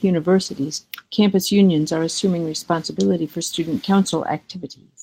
universities, campus unions are assuming responsibility for student council activities.